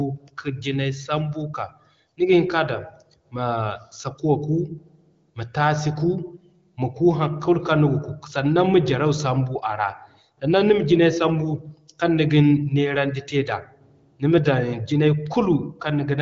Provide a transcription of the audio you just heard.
ka jinay sambu ka. Ni ga hin ka dan ma sakuwa ku, ma taasi ku ma ku hay kulu kaŋ niga ku. Sannan ma jaraw sambu a ra ni ma jinay sambu kan ni gin neerandi te da, nima dan jinay kulu kaŋ niga